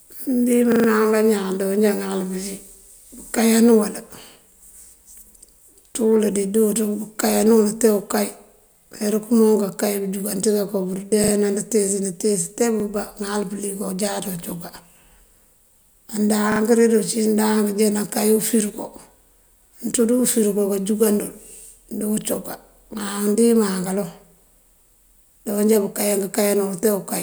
Undímaa bañaan dooja ŋal bëëncí bëënkáyan uwul. Këënţúwul dí dúuţ unkáyan uwul tee unkáy. Uler ukëëmunk akáy, bëënjúnkan ţí káanko puri bundeena bëëntis bëëntis tee mëëmbá ŋal pëlí koojáaţ uncoká. Andáank uncí ndáank të náankáyi ufurigo. Núuţú dí ufurigo këënjúnkaŋdun, dúuwi coká. Maa undímaa kaloŋ, bëënjoonjá bëëndo búunkáyan këëkáyan uwël tee unkáy